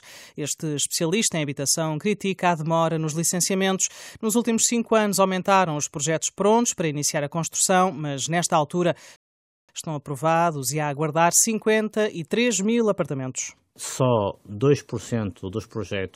Este especialista em habitação critica a demora nos licenciamentos. Nos últimos cinco anos aumentaram os projetos prontos para iniciar a construção, mas nesta altura estão aprovados e a aguardar 53 mil apartamentos. Só 2% dos projetos,